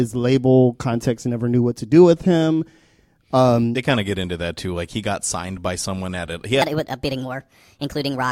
label context never knew what to do with him. Um, they kind of get into that too. Like he got signed by someone at it. He had a, a bidding war, including Rock